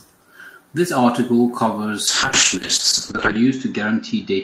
This article covers hash lists that are used to guarantee data